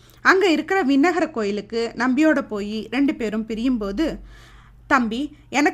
அங்கே இருக்கிற விண்ணகர கோயிலுக்கு நம்பியோட போய் ரெண்டு பேரும் பிரியும்போது தம்பி எனக்கு